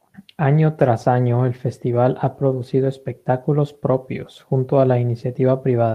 Año tras año el Festival ha producido espectáculos propios, junto a la iniciativa privada.